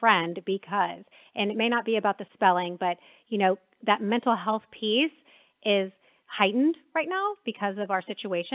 friend because, and it may not be about the spelling, but, you know, that mental health piece is heightened right now because of our situation.